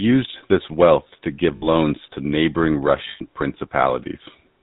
used this wealth to give loans to neighbouring Russian principalities.